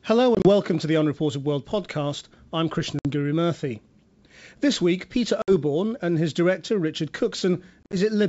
Hello and welcome to the Unreported World podcast. I'm Krishnan Guru-Murthy. This week, Peter Oborne and his director Richard Cookson visit